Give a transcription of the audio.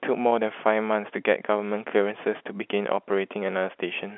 took more than five months to get government clearances to begin operating another station